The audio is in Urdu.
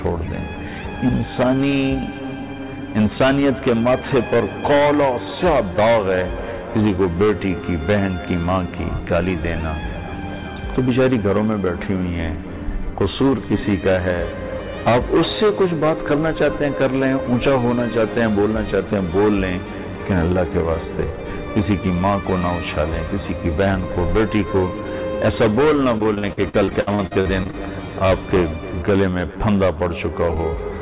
چھوڑ دیں انسانی انسانیت کے ماتھے پر کولا سیا داغ ہے کسی کو بیٹی کی بہن کی ماں کی گالی دینا تو بیچاری گھروں میں بیٹھی ہوئی ہیں قصور کسی کا ہے آپ اس سے کچھ بات کرنا چاہتے ہیں کر لیں اونچا ہونا چاہتے ہیں بولنا چاہتے ہیں بول لیں کہ اللہ کے واسطے کسی کی ماں کو نہ اچھالیں کسی کی بہن کو بیٹی کو ایسا بول نہ بولیں کہ کل قیامت کے دن آپ کے گلے میں پھندا پڑ چکا ہو